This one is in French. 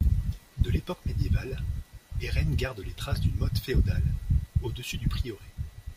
De l'époque médiévale, Airaines garde les traces d'une motte féodale, au-dessus du prieuré.